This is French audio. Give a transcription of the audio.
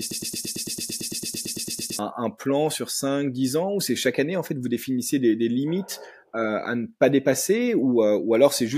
redistribue. un, plan sur 5, 10 ans ou c'est chaque année, en fait, vous définissez des, limites à ne pas dépasser ou, ou alors c'est juste